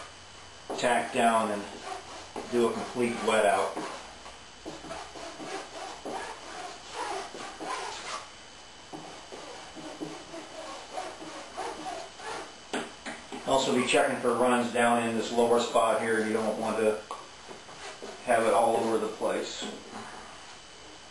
it tacked down and do a complete wet out. Also be checking for runs down in this lower spot here. You don't want to have it all over the place.